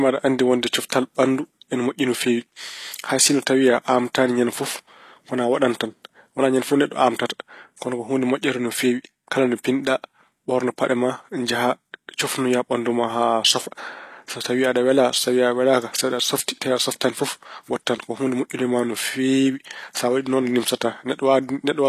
ma aɗa anndi wonde coftal ɓanndu ina moƴƴi no feewi. Haysino tawa a aamtaani ñande fof, kono a waɗan tan. Wonaa ñande fof neɗɗo aamtata. Kono ko huunde moƴƴere no feewi. Kala nde pinɗaa, ɓoorno paɗe ma, njaha cofnoya ɓanndu ma haa sofa. So tawi aɗa wela, so tawi a welaaka, so tawi aɗa softi, so tawi a softaani fof, waɗ tan. Ko huunde moƴƴude e ma no feewi. So waɗi ɗum noon a nimsataa. Neɗ- neɗɗo waawaa